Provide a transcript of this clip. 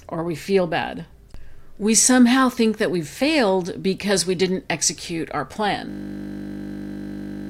or we feel bad we somehow think that we've failed because we didn't execute our plan.